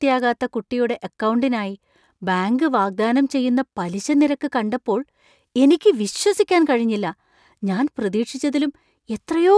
കുട്ടിയുടെ അക്കൗണ്ടിനായി ബാങ്ക് വാഗ്ദാനം ചെയ്യുന്ന പലിശ നിരക്ക് കണ്ടപ്പോൾ എനിക്ക് വിശ്വസിക്കാൻ കഴിഞ്ഞില്ല! ഞാൻ പ്രതീക്ഷിച്ചതിലും എത്രയോ